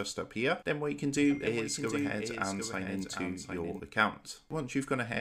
just up here. Then what you can do is go ahead and sign into your account. Once you've gone ahead